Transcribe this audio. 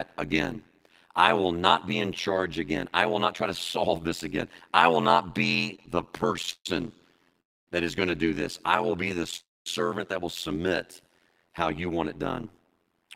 again. I will not be in charge again. I will not try to solve this again. I will not be the person that is going to do this. I will be the servant that will submit how you want it done.